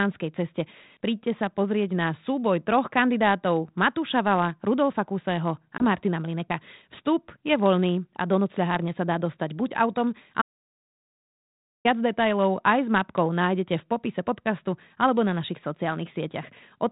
Ivánskej ceste. Príďte sa pozrieť na súboj troch kandidátov Matúša Vala, Rudolfa Kuseho a Martina Mlineka. Vstup je voľný a do nocľahárne sa dá dostať buď autom alebo Viac detajlov aj s mapkou nájdete v popise podcastu alebo na našich sociálnych sieťach.